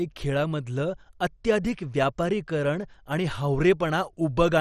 खेळांमधलं अत्याधिक व्यापारीकरण आणि हावरेपणा उबग